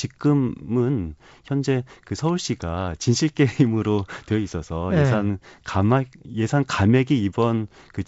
지금은 현재 그 서울시가 진실 게임으로 되어 있어서 예. 예산 감액 예산 감액이 이번 그